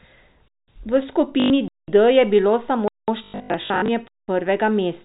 V skupini D je bilo samo še vprašanje prvega mesta.